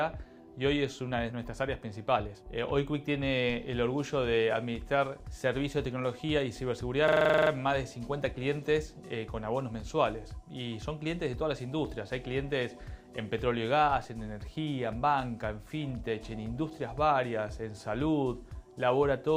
y hoy es una de nuestras áreas principales. Eh, hoy Quick tiene el orgullo de administrar servicios de tecnología y ciberseguridad en más de 50 clientes eh, con abonos mensuales. Y son clientes de todas las industrias. Hay clientes en petróleo y gas, en energía, en banca, en fintech, en industrias varias, en salud, laboratorios,